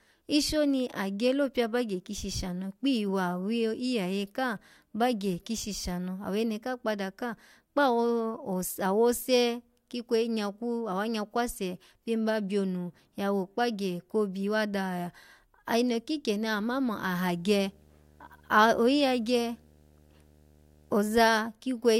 ishi oni agye lo pya bagye kishi shano kpyiwa-awi-iyaye kaha bagye keshi shano awene ka kpawada ka kpawo-os-awose kikweyi nyakwu, awanyakwase pin ba byonu ya wo okpagye ko obi wa daha ya eno kikyeni ama mo aha gye oyi ya gye, oza kikweyi